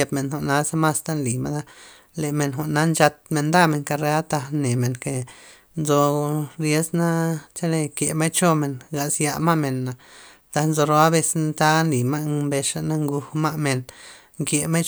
nzyebmen jwa'na masta nly ma', le men jwa'na nchatmen ndamen kare'a taj nemen ke nzo ryes na' chele kema'y chomen las yama' men, taj nzo ro'a bes ta nly ma' mbez xa' na nguj ma' men nke ma'y